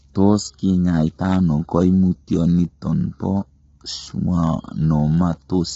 Tot kinyaita ono koimutyioniton bo schwannomatosis?